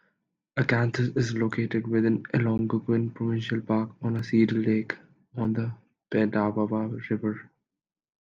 Acanthus is located within Algonquin Provincial Park on Cedar Lake on the Petawawa River.